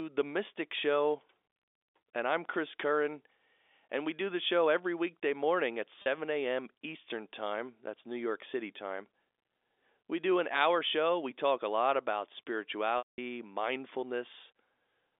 The Mystic Show. And I'm Chris Curran. And we do the show every weekday morning at 7 a.m. Eastern Time. That's New York City time. We do an hour show. We talk a lot about spirituality, mindfulness,